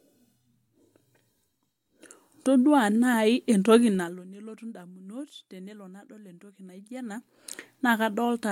todua naaji entoki nalo nelotu ndamunot tenadol entoki naijio ena naa kadolita